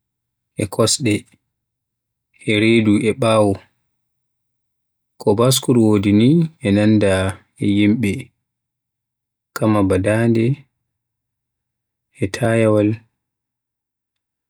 e kosde, e redu e baawo. Ko Baskur wodi ni e nanda e yimbe, kamaa ba dande, e tayawal,